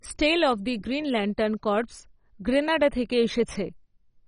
স্টেল of the Green Lantern Corps Grenada থেকে এসেছে।